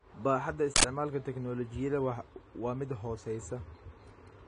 Baaxadda isticmaalka tignoolajiyada waa mid hooseeya.